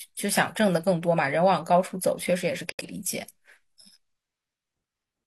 就想挣得更多嘛，人往高处走，确实也是可以理解。